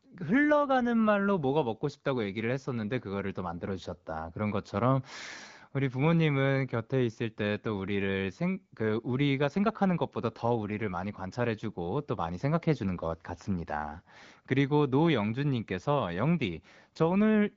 흘러가는 말로 뭐가 먹고 싶다고 얘기를 했었는데 그거를 또 만들어 주셨다. 그런 것처럼 우리 부모님은 곁에 있을 때 또 우리를 생, 그, 우리가 생각하는 것보다 더 우리를 많이 관찰해주고 또 많이 생각해주는 것 같습니다. 그리고 노영준님께서 영디, 저 오늘